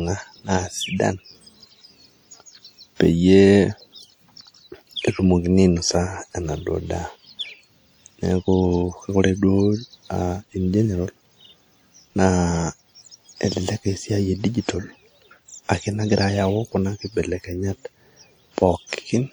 aasidan peyie etumokini ainosa enado daaneaku kore duo ingeneral naa elelek esiaai e dugital ashu nagira aayau kuna kibelekenyat pookin